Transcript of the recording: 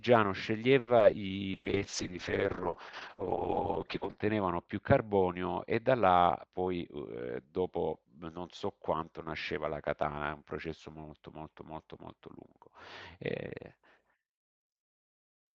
sceglieva i pezzi di ferro o che contenevano più carbonio e da là poi eh, dopo non so quanto nasceva la katana, è un processo molto molto molto molto lungo. Eh,